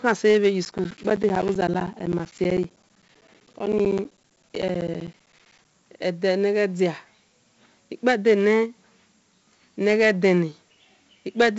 eseye yi School kpe deha bhu zala o e matiele oni o e ede neghedia kpedene neghe dena kpedi